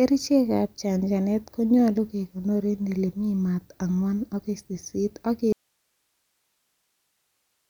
Kerichek ab chanchanet konyolu kekonor en ele mi maat 4-8c,akeerib